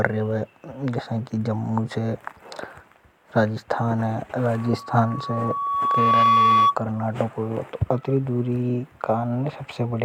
रहे हैं, जैसा कि जम्मू से राजिस्थान है, राजिस्थान से केरल करनाटक है, तो अत्री दूरी का अन्य सबसे बढ़िया